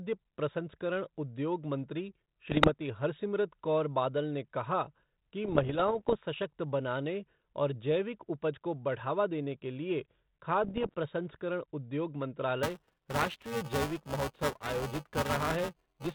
प्रसंस्करण उ़द्योग मंत्री श्रीमती हरसिमरत कौर बादल ने कहा कि महिलाओं को सशक्त बनाने और जैविक उपज को बढ़ावा देने के लिए खाद्य प्रसंस्करण उद्योग मंत्रालय राष्ट्रीय जैविक महोत्सव आयोजित कर रहा है,